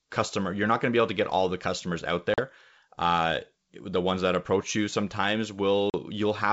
customer. You're not going to be able to get all the customers out there. Uh, the ones that approach you sometimes will you'll have